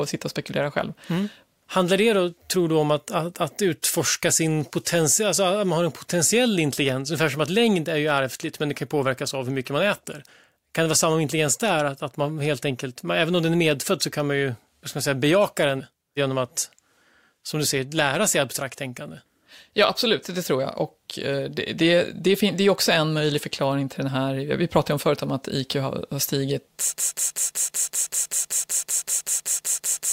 sitta och spekulera själv. Mm. Handlar det då, tror du, om att, att, att utforska sin potential, alltså att man har en potentiell intelligens, ungefär som att längd är ju ärftligt men det kan påverkas av hur mycket man äter. Kan det vara samma intelligens där, att, att man helt enkelt, även om den är medfödd så kan man ju, vad ska säga, bejaka den genom att, som du säger, lära sig abstrakt tänkande? Ja, absolut, det tror jag. Och eh, det, det, det, det är också en möjlig förklaring till den här, vi pratade om förut om att IQ har stigit